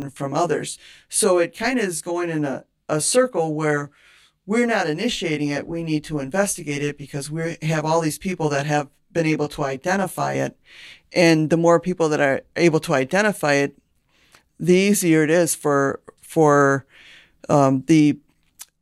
from others. So it kind of is going in a a circle where we're not initiating it. We need to investigate it because we have all these people that have been able to identify it. And the more people that are able to identify it, the easier it is for, for um, the,